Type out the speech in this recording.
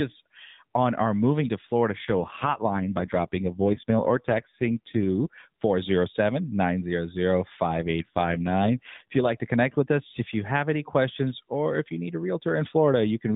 us on our Moving to Florida show hotline by dropping a voicemail or texting to 407 900 5859. If you'd like to connect with us, if you have any questions, or if you need a realtor in Florida, you can